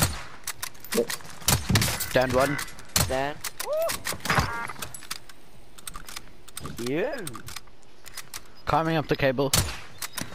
Yep. one. Stand. Yeah. Climbing up the cable.